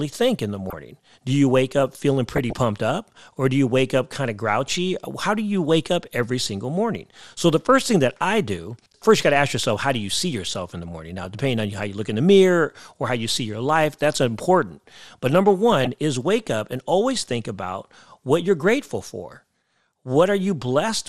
think in the morning? Do you wake up feeling pretty pumped up or do you wake up kind of grouchy? How do you wake up every single morning? So the first thing that I do first you got to ask yourself how do you see yourself in the morning now depending on how you look in the mirror or how you see your life that's important but number one is wake up and always think about what you're grateful for what are you blessed